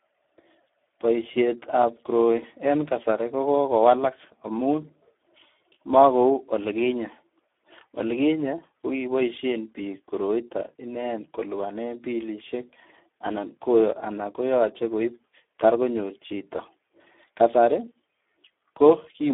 Boishet ab koroi en kasari koko kowalak amun mo kou olikinye, olikinye ko koboishen bik koroiton ineken kolipanen bilishek anan koyoche koib takonyor chito, kasari ko